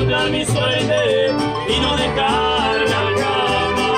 mi sueño.